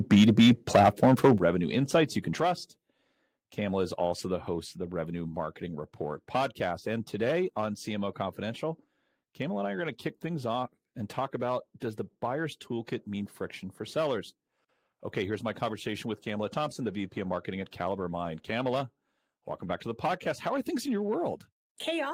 B2B platform for revenue insights you can trust. Camela is also the host of the Revenue Marketing Report podcast. And today on CMO Confidential, Camela and I are going to kick things off and talk about does the buyer's toolkit mean friction for sellers? Okay, here's my conversation with Camela Thompson, the VP of Marketing at CaliberMind. Camela, Welcome back to the podcast. How are things in your world?